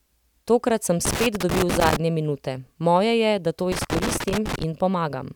Tokrat sem spet dobil zadnje minute, moje je, da to izkoristim in pomagam.